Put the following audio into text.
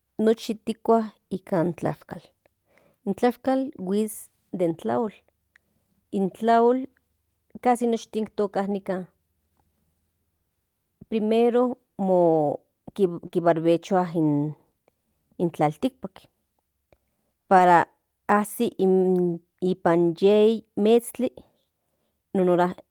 nochi tikua ikan klashkatl in tlashkatl huiz den klaotl in klaotl casi nostin toca nikan primero mo kinbarquechoa in in klaltikpak para asi in ipan yey metro mescli non ora